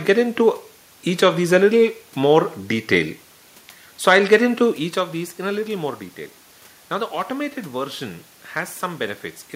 get into each of these a little more detail. So I'll get into each of these in a little more detail. Now the automated version has some benefits.